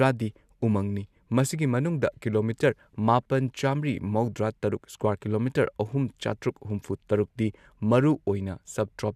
ꯍꯨꯝꯗ꯭ꯔꯥꯗꯤ ꯎꯃꯪꯅꯤ, ꯃꯁꯤꯒꯤ ꯃꯅꯨꯡꯗ ꯀꯤꯂꯣꯃꯤꯇꯔ ꯃꯥꯄꯟ, ꯆꯥꯝꯃ꯭ꯔꯤ ꯃꯧꯗ꯭ꯔꯥ ꯇꯔꯨꯛ ꯁ꯭ꯀ꯭ꯋꯥꯔ ꯀꯤꯂꯣꯃꯤꯇꯔ ꯑꯍꯨꯝ, ꯆꯥꯇ꯭ꯔꯨꯛ ꯍꯨꯝꯐꯨ ꯇꯔꯨꯛꯗꯤ ꯃꯔꯨ ꯑꯣꯏꯅ ꯁꯕ